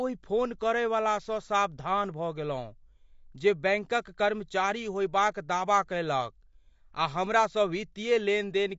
ओहि फोन करयवलासँ सावधान भऽ गेलहुँ जे बैंकक कर्मचारी होयबाक दावा कयलक आ हमरासँ वित्तीय लेनदेनकेँ